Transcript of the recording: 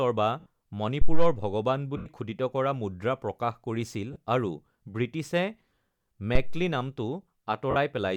বা মণিপুৰৰ ভগৱান বুলি খোদিত কৰা মুদ্ৰা প্ৰকাশ কৰিছিল আৰু ব্ৰিটিছে মেকলি নামটো আঁতৰাই